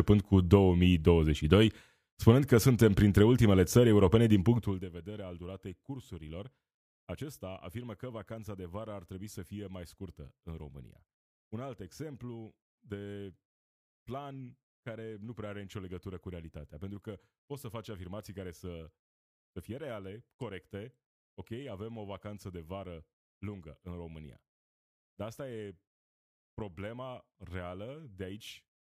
începând cu 2022, spunând că suntem printre ultimele țări europene din punctul de vedere al duratei cursurilor. Acesta afirmă că vacanța de vară ar trebui să fie mai scurtă în România. Un alt exemplu de plan care nu prea are nicio legătură cu realitatea. Pentru că poți să faci afirmații care să, să fie reale, corecte. Ok, avem o vacanță de vară lungă în România. Dar asta e problema reală. De aici